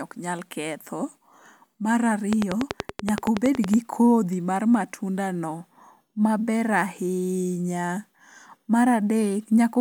oknyal ketho. Mar ariyo nyakobedgi kodhi mar matundano maber ahinya. Mar adek nyakobed